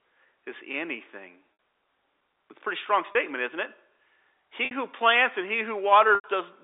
Is anything. It's a pretty strong statement, isn't it? He who plants and he who waters does